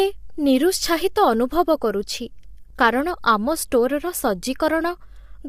ନିରୁତ୍ସାହିତ ଅନୁଭବ କରୁଛି କାରଣ ଆମ ଷ୍ଟୋର୍‌ର ସଜ୍ଜୀକରଣ